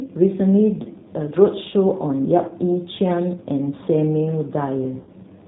recently did a roadshow on Yap Ee Chian and Samuel Dyer